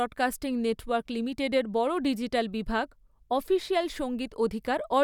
broadcasting network লিমিটেডের বড় digital বিভাগ অফিসিয়াল সঙ্গীত অধিকার